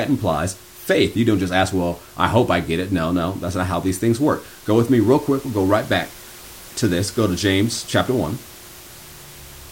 that implies faith. You don't just ask, well, I hope I get it. No, no, that's not how these things work. Go with me real quick. We'll go right back to this. Go to James chapter 1.